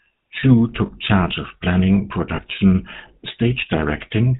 Chu took charge of planning, production, stage directing,